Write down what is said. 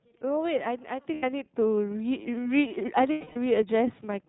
no wait I I think I need to re~ re~ I need readjust my